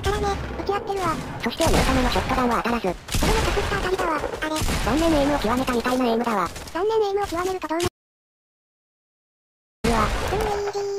ち合ってるわ。そしてお姉様のショットガンは当たらず。それも隠した当たりだわ。あれ。残念エイムを極めたみたいなエイムだわ。残念エイムを極めるとどうなるるわ。う